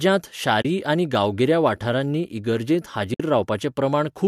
शारी आनी गांवगिऱ्या वाठारांनी इगर्जेंत हाजीर रावपाचें प्रमाण खूब